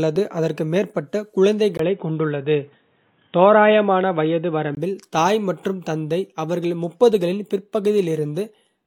அல்லது அதற்கு மேற்பட்ட. குழந்தைகளைக் கொண்டுள்ளது தோராயமான. வயது வரம்பில் தாய் மற்றும் தந்தை அவர்களின். களின் பிற்பகுதியிலிருந்து